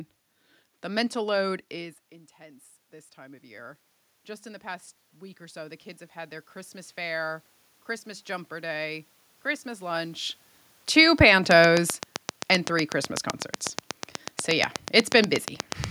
The mental load is intense this time of year. Just in the past week or so, the kids have had their Christmas fair, Christmas jumper day, Christmas lunch, two pantos, and three Christmas concerts. So, yeah, it's been busy.